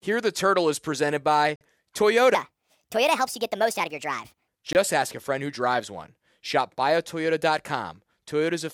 Here, the turtle is presented by Toyota. Toyota helps you get the most out of your drive. Just ask a friend who drives one. Shop buyaToyota.com, Toyota's